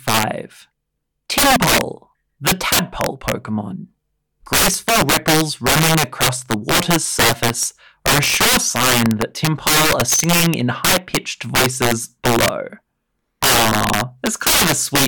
Tympole, the tadpole Pokemon. Graceful ripples running across the water's surface are a sure sign that Tympole are singing in high pitched voices below. Ah, that's kind of a sweet